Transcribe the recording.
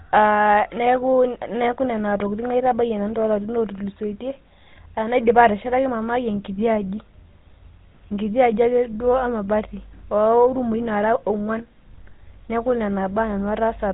aaah neaku nono tokitin nanu aitabayie ,naidipa ateshetaki mamaai enkiti aaji enkiti aji ake duo emabati nara onguan, neaku noba baa ataasa